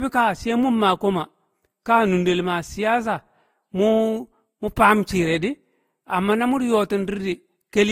ka sai mu̱n ma ko̱ ma, ka a nu̱nde̱l ma Siyasa mu- mu tam shiire̱di̱ Amma no mu̱n yo̱tin di̱r di, ke̱li